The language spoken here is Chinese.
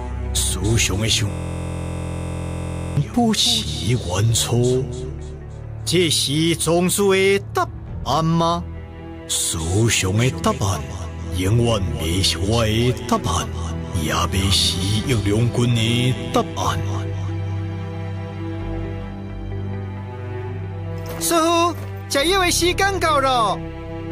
苏雄的想不时犯错？这是宗主的答案吗？苏雄的答案永远未是我的答案。也未是叶良君的答案。师傅，作业的时间到了。